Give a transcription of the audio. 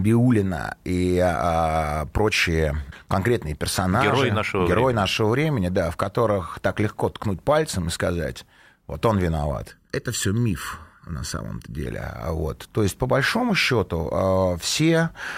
Набиулина и а, прочие конкретные персонажи, герои нашего, герои нашего времени, да, в которых так легко ткнуть пальцем и сказать, вот он виноват. Это все миф на самом деле. А вот. То есть, по большому счету, а, все